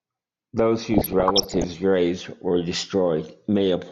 Those whose relatives' graves were destroyed may apply